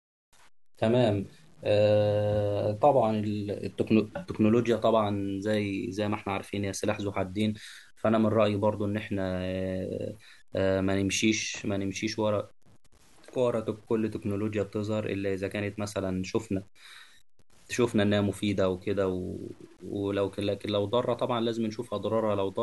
تمام آه طبعا ال- التكنو- التكنولوجيا طبعا زي زي ما احنا عارفين هي سلاح ذو حدين فانا من رأيي برضو ان احنا آه آه ما نمشيش ما نمشيش ورا ورا تك- كل تكنولوجيا بتظهر الا اذا كانت مثلا شفنا شفنا انها مفيده وكده و... ولو ك- لكن لو ضاره طبعا لازم نشوف اضرارها لو